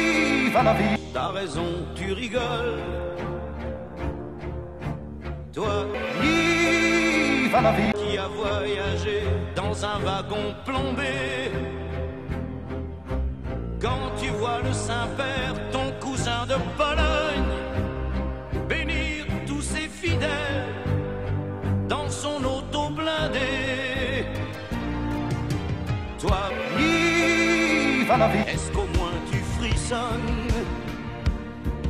à la vie, t'as raison, tu rigoles. Toi, vive à vie, qui a voyagé dans un wagon plombé. Quand tu vois le Saint-Père, ton cousin de Pologne, bénir tous ses fidèles dans son auto blindé. Toi, est-ce qu'au moins tu frissonnes